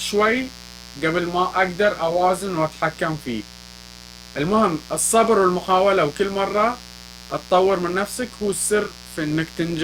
شوي قبل ما أقدر أوازن وأتحكم فيها. المهم الصبر والمحاولة، وكل مرة تصير